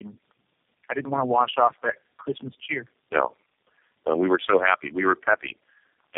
I didn't want to wash off that Christmas cheer. No, no, we were so happy. We were peppy